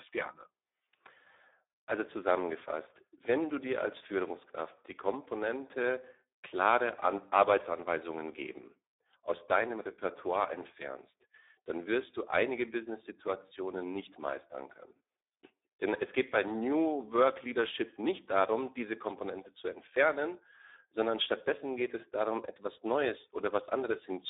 das gerne. Also zusammengefasst, wenn du dir als Führungskraft die Komponente klare An Arbeitsanweisungen geben aus deinem Repertoire entfernst, dann wirst du einige Business-Situationen nicht meistern können. Denn es geht bei New Work Leadership nicht darum, diese Komponente zu entfernen, sondern stattdessen geht es darum, etwas Neues oder was anderes